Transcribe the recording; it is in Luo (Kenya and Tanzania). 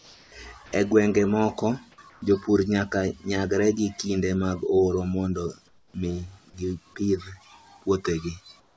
E gwenge moko, jopur nyaka nyagre gi kinde mag oro mondo mi gipidh puothegi.